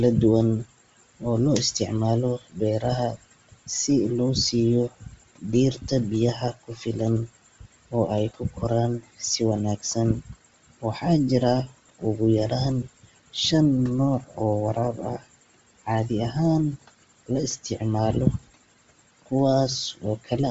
duwan oo loo isticmaalo beeraha, si loo siiyo dhirta biyaha ku filan oo ay ku koraan si wanaagsan. Waxa jiro ugu yaraan shan nooc oo waraabka oo la isticmaalo, kuwaas oo kala